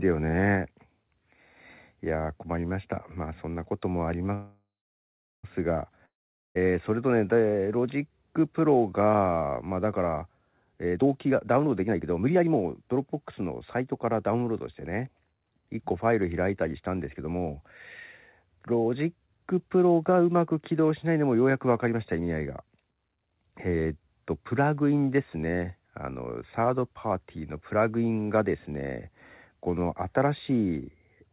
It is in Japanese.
だよね。いやー、困りました。まあ、そんなこともありますが、えー、それとね、で、ロジックプロが、まあだから、えー、動機がダウンロードできないけど、無理やりもうドロップボックスのサイトからダウンロードしてね、1個ファイル開いたりしたんですけども、ロジックプロがうまく起動しないのもようやく分かりました、意味合いが。えー、っと、プラグインですね。あの、サードパーティーのプラグインがですね、この新しい